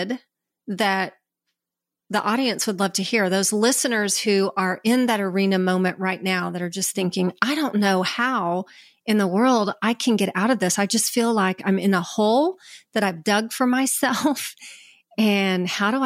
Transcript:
that the audience would love to hear those listeners who are in that arena moment right now that are just thinking i don't know how in the world i can get out of this i just feel like i'm in a hole that i've dug for myself and how do i